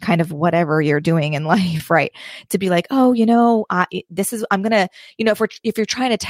kind of whatever you're doing in life, right? To be like, oh, you know, I, this is I'm gonna, you know, if we're if you're trying to